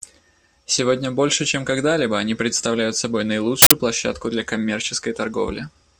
Сегодня больше, чем когда-либо, они представляют собой наилучшую площадку для коммерческой торговли.